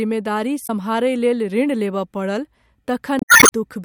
जिम्मेदारी सम्हारइ लेल ऋण लेबय पड़ल तखन दुख